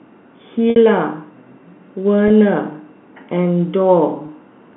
Hilah Werner and Dorr